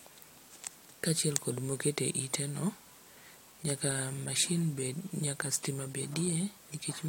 kaachiel kod mokete iteno. Nyaka stima bedie nikech